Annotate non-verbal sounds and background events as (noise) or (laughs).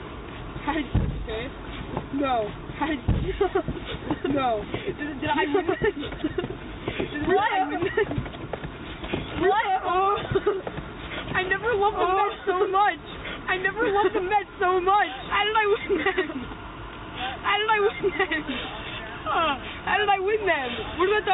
How you serious? No. you? (laughs) no. Did, did I? Did (laughs) much. I never loved the Mets so much. (laughs) How did I win them? How did I win them? Uh, how did I win them? What about the